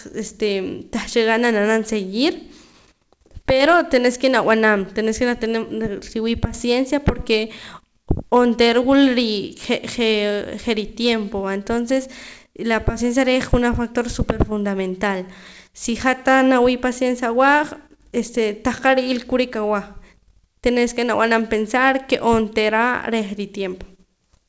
este tahcha ganar reh na'nam seguir pero tenés ke nab'anam tenés reh riwii' paciencia porque onteera wula rii je' je' ritiempo va entonces la paciencia re' junaj factor súper fundamental si hat tah nawii' paciencia awah este tahqa' ri'ila kurik awah tenés ke nab'anam pensar ke onteera reh ritiempo